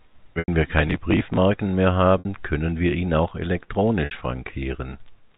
Wenn wir keine Briefmarken mehr haben, können wir ihn auch elektronisch frankieren.